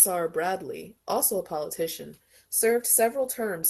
Czar Bradley, also a politician, served several terms